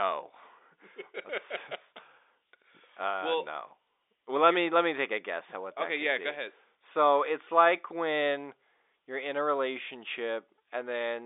no. just uh, well, no. Well, let me let me take a guess at what. That okay, yeah, be. go ahead. So it's like when you're in a relationship and then